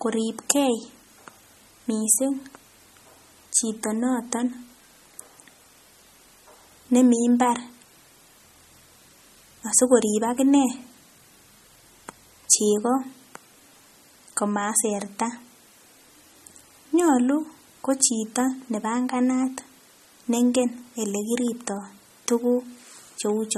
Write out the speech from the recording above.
koripke mising chito noton ne mi imbar asikorip agine chego komaserta. Nyalu ko chito ne panganat nengen elekiripto tuguk cheu